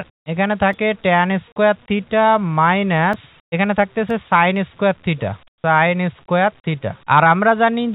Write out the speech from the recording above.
এখানে থাকে tan square theta minus এখানে থাকতেছে sine square theta sine square theta আর আমরা জানি